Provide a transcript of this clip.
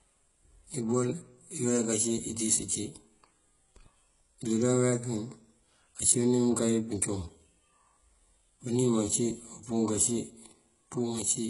Ibol iyeek ací itíis cí. Iliroŋ iyeeku yun ací unú wí mënká wí punţoŋ: bënim cí, bumpúuk cí, púum ací,